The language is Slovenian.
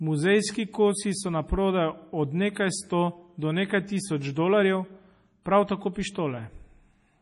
Muzejski kosi so na prodaj od nekaj sto do nekaj tisoč dolarjev, prav tako pištole.